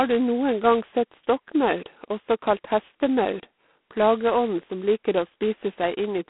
Har du noen gang sett stokkmaur , også kalt hestemaur, plageånden som liker å spise seg inn i